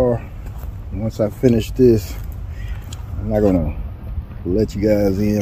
car. And once I finish this, I'm not gonna let you guys in